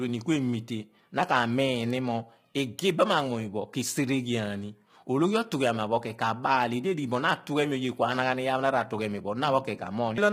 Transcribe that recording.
kue mitch, na kamiin ni mo ikeh ibaam manmuny pho keseroghian ni, ologhi otughemin phokeen ka baa̱li idiedighi bo na a tughe mioye kuanaghanasa iyaar pho na /ratughemibo ologhi otughemia pho kesin kabaal li idi edighi bo